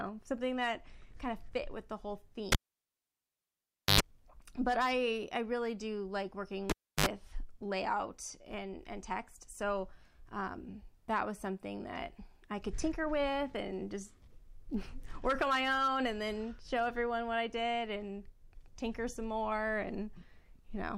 know, something that kind of fit with the whole theme. but I, I really do like working with layout and, and text. So um, that was something that I could tinker with and just work on my own and then show everyone what I did and tinker some more and, you know.